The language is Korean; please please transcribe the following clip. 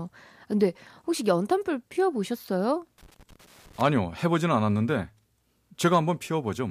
근데 혹시 연탄불 피워 보셨어요? 아니요, 해보진 않았는데 제가 한번 피워보죠,